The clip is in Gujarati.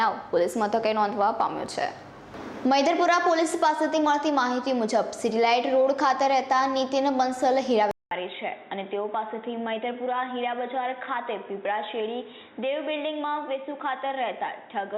બનાવ પોલીસ મથકે નોંધવા પામ્યો છે મૈદરપુરા પોલીસ પાસેથી મળતી માહિતી મુજબ સિટીલાઇટ રોડ ખાતે રહેતા નીતિન બંસલ હીરા વેપારી છે અને તેઓ પાસેથી મૈદરપુરા હીરા બજાર ખાતે પીપળા શેરી દેવ બિલ્ડિંગમાં વેસુ ખાતર રહેતા ઠગ